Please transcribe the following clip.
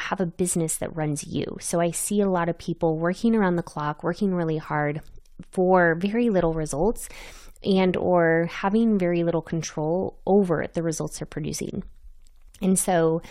have a business that runs you. So I see a lot of people working around the clock, working really hard for very little results and or having very little control over the results they're producing. And so